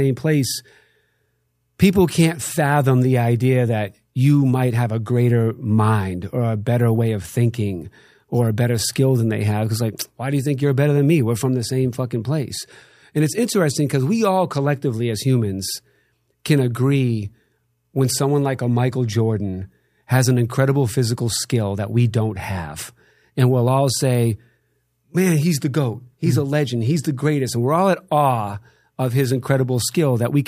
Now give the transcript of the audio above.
same place, people can't fathom the idea that you might have a greater mind or a better way of thinking or a better skill than they have. Because, like, why do you think you're better than me? We're from the same fucking place. And it's interesting because we all collectively as humans can agree when someone like a Michael Jordan has an incredible physical skill that we don't have. And we'll all say, man, he's the GOAT. He's mm. a legend. He's the greatest. And we're all at awe of his incredible skill that we